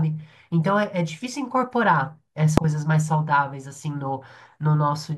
Então é, é difícil incorporar essas coisas mais saudáveis assim no, no nosso